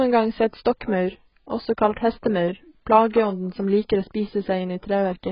gang sett stokkmaur, også kalt hestemaur, plageånden som liker å spise seg inn i treverket?